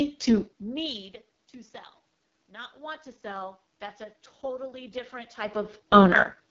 to need to sell, not want to sell. That's a totally different type of owner.